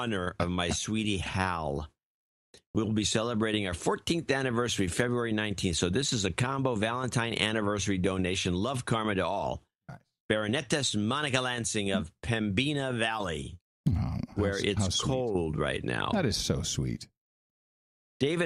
honor of my sweetie Hal. We'll be celebrating our 14th anniversary February 19th. So this is a combo Valentine anniversary donation. Love karma to all. Baronetess Monica Lansing of Pembina Valley where it's cold right now. That is so sweet. David